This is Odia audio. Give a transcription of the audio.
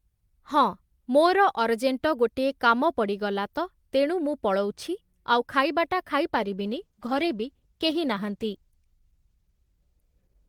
ହଁ, ମୋର ଅରଜେଣ୍ଟ ଗୋଟିଏ କାମ ପଡ଼ିଗଲା ତ ତେଣୁ ମୁଁ ପଳଉଛି, ଆଉ ଖାଇବାଟା ଖାଇପାରିବିନି ଘରେ ବି କେହି ନାହାନ୍ତି ।